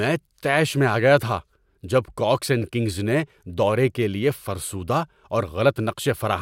طیش میں آ گیا تھا جب کاکس اینڈ کنگز نے دورے کے لیے فرسودہ اور غلط نقشے فراہم